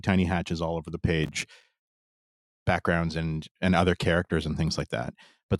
tiny hatches all over the page, backgrounds and and other characters and things like that. But